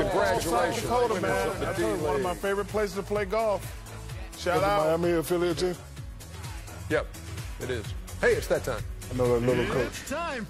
Falls, congratulations. Oh, South Dakota, man. Of the I told you, one of my favorite places to play golf. Shout out. Miami affiliate too? Yep, it is. Hey, it's that time. I know that little it's coach. time